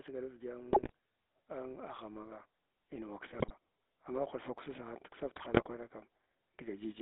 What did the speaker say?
asigal avədyən an avədyə ghamag in ura ksava amma hulfu ksusahan tsav tihala kwanin kam dga jijir